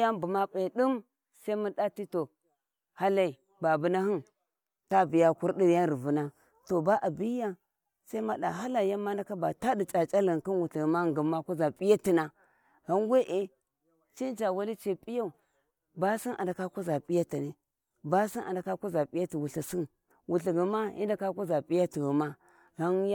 yani bu ma p`I dim sai munda ti to halai babunahin ta biya kurdi yau rivumn, to ba`a biya to sai mada hala yani bu ma ndaka ja di c`ac`al ghuma khin wulhughan ghingi ma kuza p`iyatina, ghan wee cini ca wali ci p`iyam basin a ndaka kuza p`iyatina, basin ndaka kuza p`iyti walhi sin wulhinghuna hi ndaka kuza p`iyatighuma dau